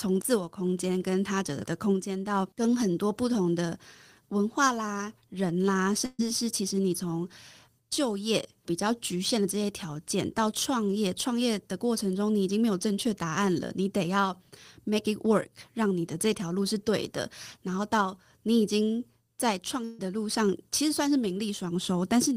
从自我空间跟他者的空间，到跟很多不同的。文化啦，人啦，甚至是其实你从就业比较局限的这些条件到创业，创业的过程中，你已经没有正确答案了，你得要 make it work，让你的这条路是对的，然后到你已经在创业的路上，其实算是名利双收，但是